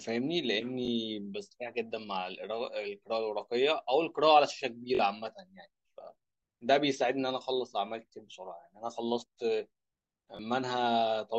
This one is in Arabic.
فاهمني لاني بستمتع جدا مع القرا- القراءه الورقيه او القراءه على شاشه كبيره عامه يعني ف- ده بيساعدني ان انا اخلص اعمال كتير بسرعه يعني انا خلصت منها